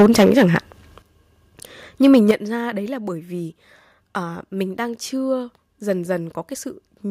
trốn tránh chẳng hạn nhưng mình nhận ra đấy là bởi vì uh, mình đang chưa dần dần có cái sự